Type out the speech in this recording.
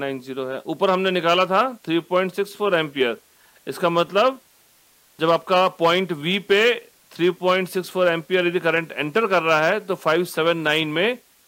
0.90 है ऊपर हमने निकाला था 3.64 एम्पियर इसका मतलब जब आपका पॉइंट वी पे 3.64 एम्पियर यदि करंट एंटर कर रहा है तो 579 में